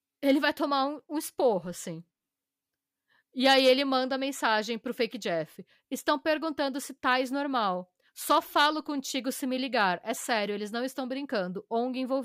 ele vai tomar um, um esporro, assim. E aí ele manda mensagem pro fake Jeff. Estão perguntando se tais normal. Só falo contigo se me ligar. É sério, eles não estão brincando. ONG